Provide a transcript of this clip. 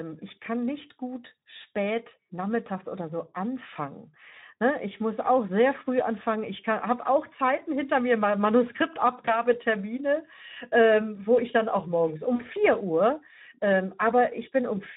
ich kann nicht gut spät nachmittags oder so anfangen. Ne? Ich muss auch sehr früh anfangen. Ich habe auch Zeiten hinter mir, Manuskriptabgabetermine, ähm, wo ich dann auch morgens um vier Uhr, ähm, aber ich bin um